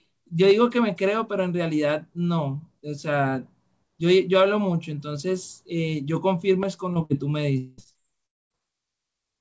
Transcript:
yo digo que me creo, pero en realidad no. O sea, yo, yo hablo mucho, entonces eh, yo confirmo es con lo que tú me dices.